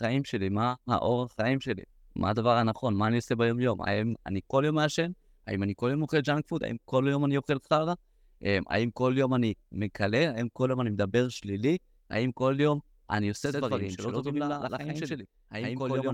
חיים שלי? מה האורח חיים שלי? מה הדבר הנכון? מה אני עושה ביום-יום? האם אני כל יום מעשן? האם אני כל יום אוכל ג'אנק פוד? האם כל יום אני אוכל חרא? אמ, האם כל יום אני מקלה? האם כל יום אני מדבר שלילי? האם כל יום אני עושה דברים שלא טובים לחיים שלי? האם כל יום